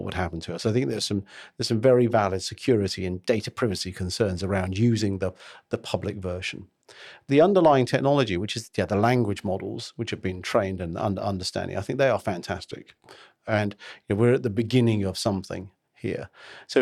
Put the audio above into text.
would happen to us. I think there's some there's some very valid security and data privacy concerns around using the the public version. The underlying technology, which is yeah, the language models, which have been trained and under understanding, I think they are fantastic, and you know, we're at the beginning of something here. So